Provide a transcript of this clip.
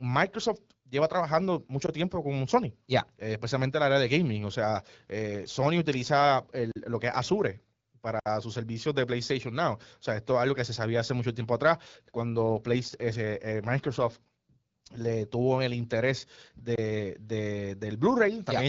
Microsoft lleva trabajando mucho tiempo con Sony, eh, especialmente en el área de gaming. O sea, Sony utiliza lo que es Azure para sus servicios de PlayStation Now. O sea, esto es algo que se sabía hace mucho tiempo atrás, cuando Microsoft le tuvo el interés de, del Blu-ray. También